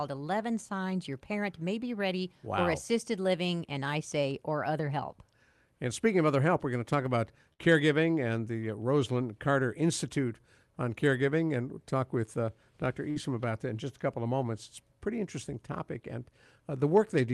11 Signs Your Parent May Be Ready wow. for Assisted Living, and I say, or Other Help. And speaking of other help, we're going to talk about caregiving and the Rosalynn Carter Institute on caregiving, and talk with uh, Dr. Easom about that in just a couple of moments. It's a pretty interesting topic, and uh, the work they do.